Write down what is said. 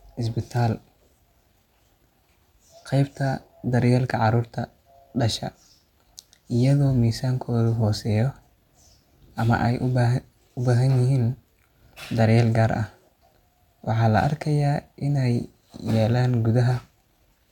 qeybta daryeelka carruurta ee isbitaalka. Waxaa si gaar ah loogu adeegsadaa ilmaha dhashay iyadoo miisaankoodu hooseeyo ama u baahan daryeel gaar ah. Qalabkan kuleeliyaha ah waxa uu leeyahay